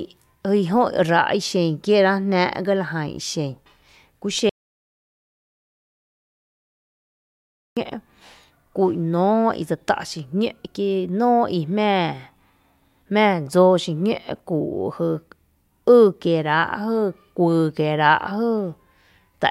jyn jö ráá’ ixen kieerá’ jnáá’ ga la jan ixen, kúxen xiñó’ kú’n nóó i dse tá’ xiñó’ kí nóó i jmⱥⱥ jmⱥⱥ dsóó xiñó’ o kuu’ jy ý kieerá’ jy, jy kuyy kieerá’ jy ta